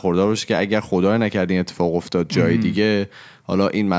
برخوردار باشه که اگر خدای نکرده این اتفاق افتاد جای دیگه حالا این